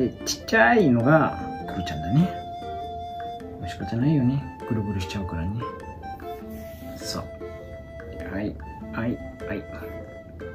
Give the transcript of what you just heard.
ん。で、ちっちゃいのがクロちゃんだね。仕方ないよね。ぐるぐるしちゃうからね。そう。はい、はい、はい。